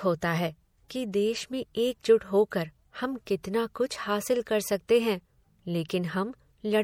होता है कि देश में एकजुट होकर हम कितना कुछ हासिल कर सकते हैं लेकिन हम